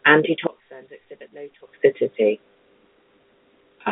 antioxidants exhibit low toxicity.